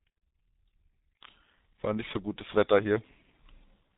War nicht so gutes Wetter hier.